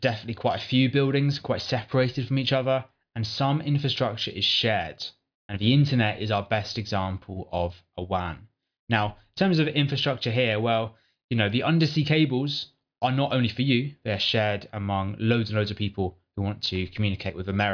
definitely quite a few buildings, quite separated from each other, and some infrastructure is shared. And the internet is our best example of a WAN. Now, in terms of infrastructure here, well, you know, the undersea cables are not only for you, they're shared among loads and loads of people who want to communicate with